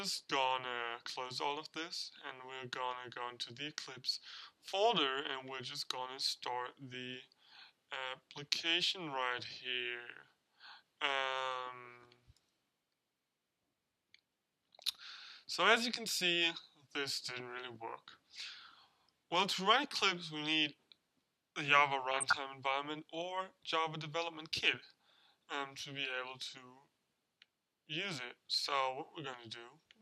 just gonna close all of this, and we're gonna go into the Eclipse folder, and we're just gonna start the application right here. Um, so as you can see, this didn't really work. Well, to write Eclipse, we need the Java runtime environment or Java development kit um, to be able to use it. So what we're going to do